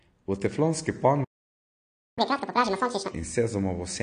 V teflonski ponvi kratko popražimo sončnično in sezamovo